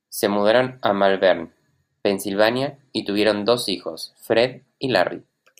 Se mudaron a Malvern, Pensilvania y tuvieron dos hijos, Fred y Larry.